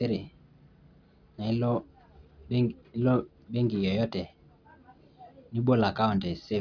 na ilo benki yeyote nibol akaunt e